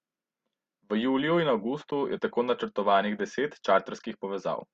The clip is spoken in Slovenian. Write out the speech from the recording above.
V juliju in avgustu je tako načrtovanih deset čarterskih povezav.